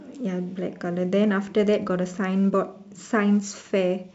ya black colour then after that got the signboard science fair